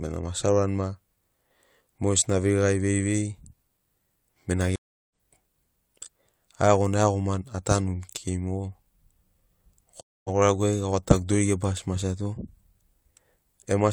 benamo asi aurani ma mogesina veigari veivei bena aiagoni aiagomani atanuni kekei mogo goiragu ai au gatagu dori gebasi maseato